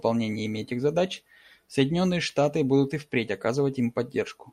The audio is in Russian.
выполнения ими этих задач Соединенные Штаты будут и впредь оказывать им поддержку.